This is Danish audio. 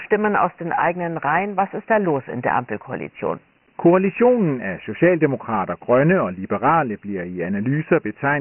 Gegenstimmen aus den eigenen Reihen. Was ist da los in der Ampelkoalition? Koalitionen af socialdemokrater, grønne og liberale bliver i analyser betegnet